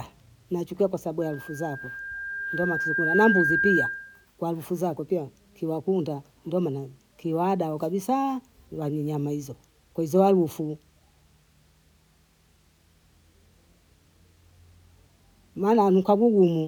nachukua kwasababu ya harufu zako ndo nachizikua na mbuzi pia kwa harufu zako pia kilokunda ndo maana kilaba ndo kabisaa hula nnyama hizo kuzoa harufu Nonamkabulumu